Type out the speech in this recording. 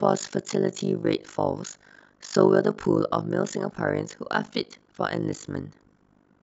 fertility rate falls so will the pool of male Singaporeans who are fit for enlistment